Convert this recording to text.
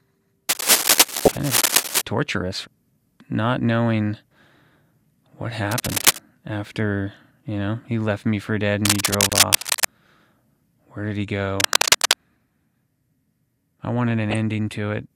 kind of torturous, not knowing what happened after, you know, he left me for dead and he drove off. Where did he go? I wanted an ending to it.